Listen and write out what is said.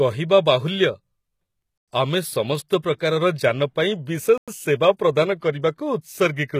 କହିବା ବାହୁଲ୍ୟ, ଆମେ ସମସ୍ତ ପ୍ରକାରର ଯାନ ପାଇଁ ବିଶେଷ ସେବା ପ୍ରଦାନ କରିବାକୁ ଉତ୍ସର୍ଗୀକୃତ।